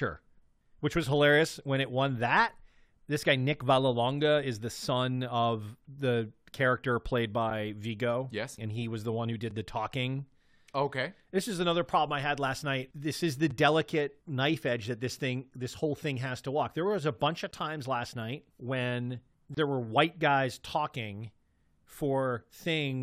which was hilarious when it won that. This guy Nick Vallelonga is the son of the character played by Viggo. Yes. And he was the one who did the talking. Okay. This is another problem I had last night. This is the delicate knife edge that this thing, this whole thing has to walk. There was a bunch of times last night when there were white guys talking for things